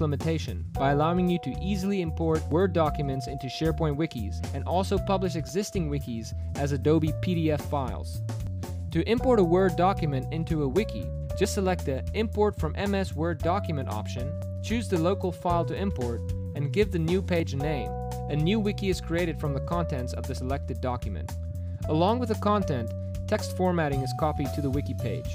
limitation by allowing you to easily import Word documents into SharePoint wikis and also publish existing wikis as Adobe PDF files. To import a Word document into a wiki, just select the Import from MS Word Document option Choose the local file to import and give the new page a name. A new wiki is created from the contents of the selected document. Along with the content, text formatting is copied to the wiki page.